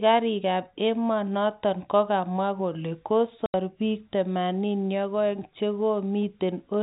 Asikarik kap emonoton kokamwa kole kosor peek 82chekomiten